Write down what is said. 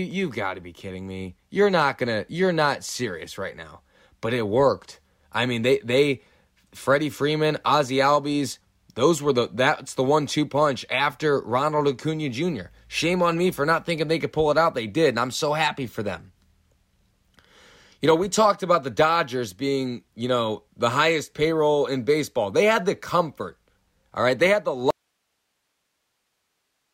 you've got to be kidding me. You're not going to you're not serious right now." But it worked. I mean, they they Freddie Freeman, Ozzy Albies, those were the that's the one two punch after Ronald Acuña Jr. Shame on me for not thinking they could pull it out. They did, and I'm so happy for them. You know, we talked about the Dodgers being, you know, the highest payroll in baseball. They had the comfort, all right? They had the luxury,